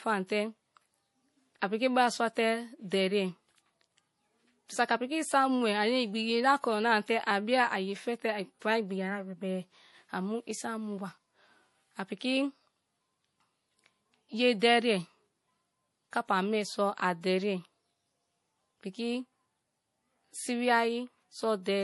fante a piki bra sua te derie ja suki a piki isaun mue ane igbigi ina kuro kute abiye a ye fi abi igbigi yana be amu isam mu wa a piki ye deriē, kapa ame so a deriè piki sibi ayi so̱ deriè